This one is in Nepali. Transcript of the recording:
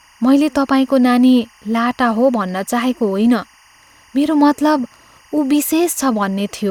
मैल तपाईँको नानी लाटा हो भन्न चाहेको होइन। मेरो मतलब ऊ विशेष छ भन्ने थियो।